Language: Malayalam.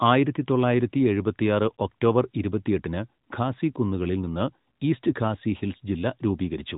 ആയിരത്തി തൊള്ളായിരത്തി എഴുപത്തിയാറ് ഒക്ടോബർ ഇരുപത്തിയെട്ടിന് ഖാസി കുന്നുകളിൽ നിന്ന് ഈസ്റ്റ് ഖാസി ഹിൽസ് ജില്ല രൂപീകരിച്ചു.